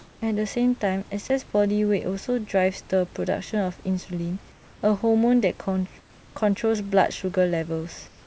at the same time excess body weight also drives the production of insulin A hormone that come controls blood sugar levels